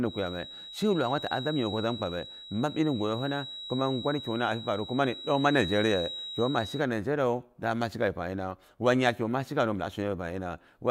ni kuyame? Shin lwaigwa ti'a zam nyime ko kpabe? Map iri goiyohina kuma ngwa ti kiguna pi faru kuma ni ɗong mang nigeria ye? Kigwu maa shiga nigeria wu daa mi ma shiga nyina? Wan nyaat kigu mashiika a nigeriawu mimilak shinun a nyina? Wan